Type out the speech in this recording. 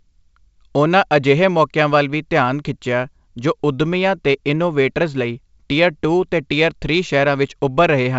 ਉਨ੍ਹਾਂ ਅਜਿਹੇ ਮੌਕੀਆਂ ਵੱਲ ਵੀ ਧਿਆਨ ਖਿੱਚਿਆ, ਜੋ ਉੰਦਮੀਆਂ ਤੇ ਇਨੋਵੇਟਰਸ ਲਈ ਟਿਯਰ ਟੂ ਤੇ ਟਿਯਰ ਥ੍ਰੀ ਸ਼ਹਿਰਾਂ ਵਿੱਚ ਉੱਭਰ ਰਹੇ